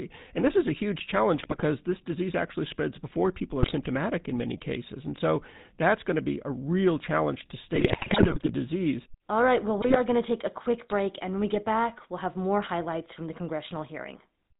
And this is a huge challenge because this disease actually spreads before people are symptomatic in many cases. And so that's going to be a real challenge to stay ahead of the disease. All right, well, we are going to take a quick break, and when we get back, we'll have more highlights from the congressional hearing.